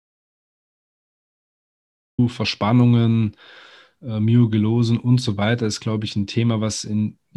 zu Verspannungen, äh, Myogelosen und so weiter ist, glaube ich, ein Thema, was in